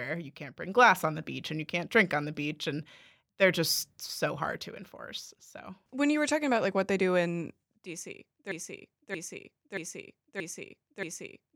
where you can't bring glass on the beach and you can't drink on the beach. And they're just so hard to enforce. So when you were talking about like what they do in DC, there's